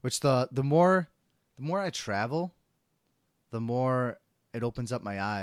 which the the more the more I travel, the more it opens up my